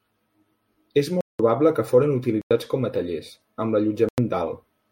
És molt probable que foren utilitzats com a tallers, amb l'allotjament